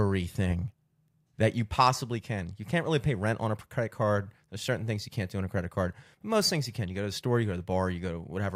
Everything that you possibly can. You can't really pay rent on a credit card. There's certain things you can't do on a credit card. most things you can. You go to the store, you go to the bar, you go to whatever,